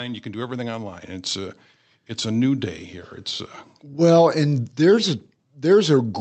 you can do everything online it's a it's a new day here it's a, uh, well and there's a there's a